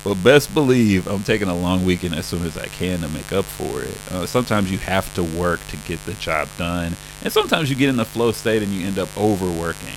But best believe I'm taking a long weekend as soon as I can to make up for it. Uh, sometimes you have to work to get the job done, and sometimes you get in the flow state and you end up overworking.